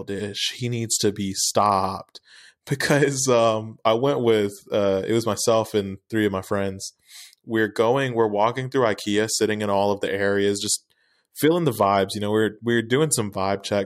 childish. He needs to be stopped because um, I went with uh, it was myself and three of my friends. We're going, we're walking through IKEA, sitting in all of the areas, just feeling the vibes. You know, we're we're doing some vibe checks